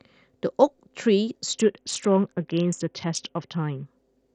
the oak tree stood strong against the test of time